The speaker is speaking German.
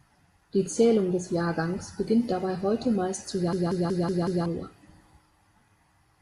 Die Zählung des Jahrgangs beginnt dabei heute meist zu Januar.